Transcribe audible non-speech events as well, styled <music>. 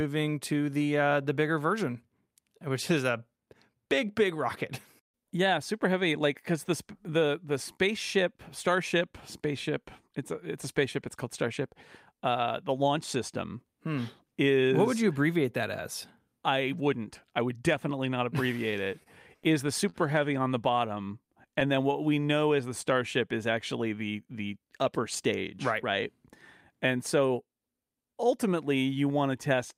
moving to the uh, the bigger version, which is a big big rocket. <laughs> Yeah, super heavy. Like because the sp- the the spaceship, starship, spaceship. It's a it's a spaceship. It's called Starship. Uh, the launch system. Hmm is what would you abbreviate that as? I wouldn't. I would definitely not abbreviate it. <laughs> Is the super heavy on the bottom, and then what we know as the starship is actually the the upper stage, right? Right. And so ultimately, you want to test